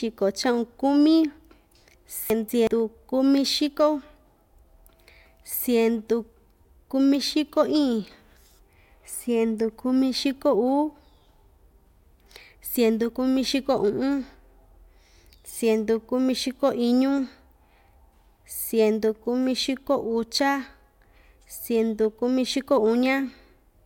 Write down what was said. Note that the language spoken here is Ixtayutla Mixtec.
cha'un kumi, siendu kumixiko, siendu kumixiko iin, siendu kumixiko uu, siendu kumixiko u'un, siendu kumixiko iñu, siendu kumixiko ucha, siendu kumixiko uña.